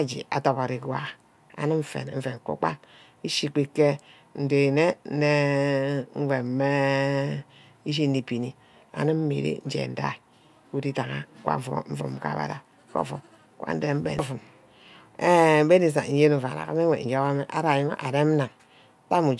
aje doborow ígwuoha anîm nferene mva kuba îshikebe nrene íshíní ebíní anip mme ren nje nidiá, igwu ídangha nke vum vum mvana ke ovum enh benní uvu-va yen urome'mme nyoroma ariama, utte ame uje